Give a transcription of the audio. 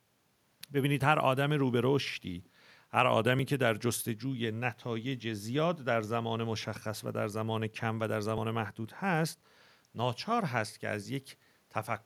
ببینید هر آدم رو رشدی هر آدمی که در جستجوی نتایج زیاد در زمان مشخص و در زمان کم و در زمان محدود هست ناچار هست که از یک تفکر